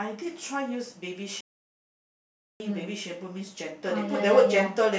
I did try use baby shampoo me baby shampoo means gentle they put the word gentle